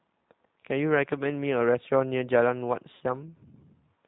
can you recommend me a restaurant near Jalan Wat Siam